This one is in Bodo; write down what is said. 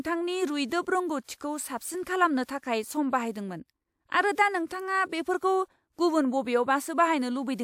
नोंथांनि रुइदोब रोंग'थिखौ साबसिन खालामनो थाखाय सम बाहायदोंमोन, आरो दा नोंथाङा बेफोरखौ गुबुन बबेयावबासो बाहायनो लुबैदों